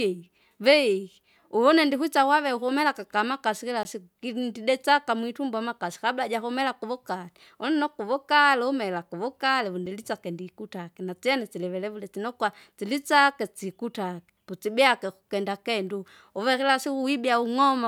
veiki, une ndikwisa wave ukumera ka- kamakasi kilasiku kilindidesaka mwitumbo amakasi kabla jakumela kuvukali, une nukuvukale umela kuvukali vundilitsake ndikutaki natsyene silivelevule sinokwa tsilitsake tsikutake pusibyake kukendakendu. Uvekirasiku wibya ung'oma